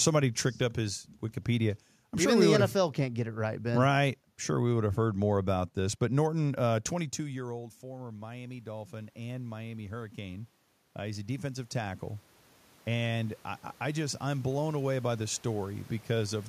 somebody tricked up his Wikipedia. I'm Even sure the NFL can't get it right, Ben. Right. I'm sure we would have heard more about this. But Norton, 22 uh, year old former Miami Dolphin and Miami Hurricane, uh, he's a defensive tackle. And I, I just, I'm blown away by the story because of